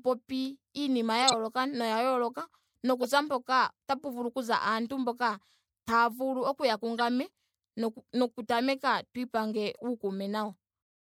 popi iinima ya yooloka noya yooloka. nokuza mpoka otapu vulu okuza aantu mboka taa vulu okuya kungame noku noku tameka tu ipange uukuume nayo.